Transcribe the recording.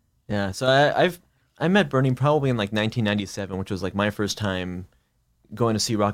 Yeah. So I, I've I met Bernie probably in like 1997, which was like my first time going to see Rocky